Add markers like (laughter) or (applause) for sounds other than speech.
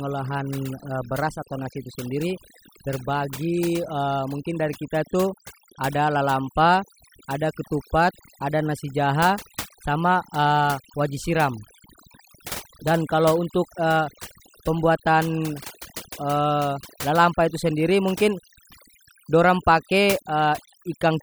pengolahan (hesitation) beras atau nasi itu sendiri terbagi (hesitation) mungkin dari kita itu ada lalampa ada ketupat ada nasi jaha sama (hesitation) waji siram dan kalo untuk (hesitation) pembuatan (hesitation) lalampa itu sendiri mungkin dorang pake (hesitation) ikang